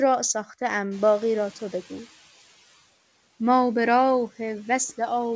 ساخته ام باقی را تو بگو. ما به راه وصل